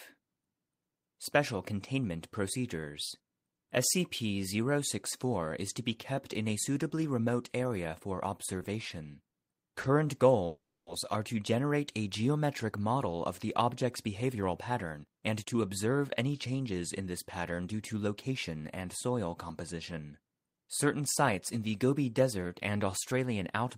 Special Containment Procedures SCP-064 is to be kept in a suitably remote area for observation. Current goals are to generate a geometric model of the object's behavioral pattern and to observe any changes in this pattern due to location and soil composition. Certain sites in the Gobi Desert and Australian